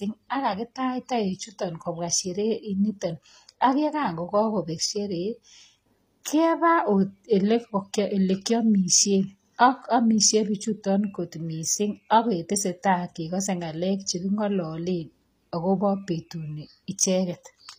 ako kakitach taek chaton en Sheree inoton aka yekan kokobek Sheree keba olekakiamishen , akotesetai akobo ng'alek cheki ng'alalen akobo betuni icheket